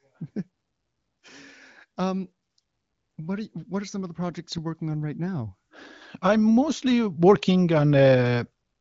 um, what are you, what are some of the projects you're working on right now? I'm mostly working on uh,